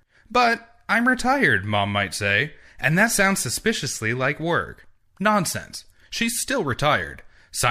But I'm retired, Mom might say, and that sounds suspiciously like work. Nonsense. She's still retired. Sign